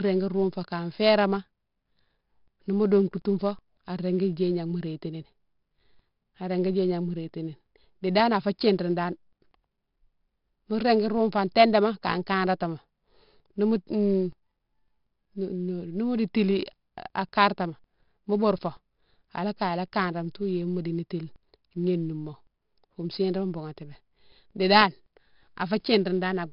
Régui roume fo ka férama, nimo dongtoune fo a régui djéye gnama mo rétini ni, a régui gnama mo rétini ni, di danan a fé djidrini dane mo régui roume fo an tédéma kan karatima, nimo nimo tili a cartama mo bourfo ala kagne ala kanrane tou yéma mo dinitile gnénimo fou chig-réma boughati. Di dane a fou thidrine dane an